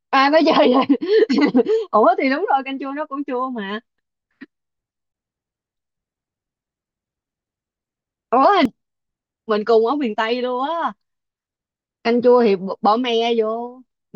à nó chơi vậy ủa thì đúng rồi canh chua nó cũng chua mà ủa hình mình cùng ở miền Tây luôn á canh chua thì b- bỏ me vô